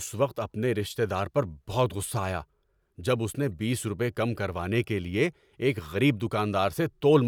اس وقت اپنے رشتہ دار پر بہت غصہ آیا جب اس نے بیس روپے کم کروانے کے لیے ایک غریب دکاندار سے تول